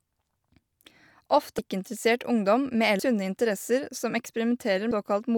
Ofte musikkinteressert ungdom med ellers sunne interesser som eksperimenterer såkalt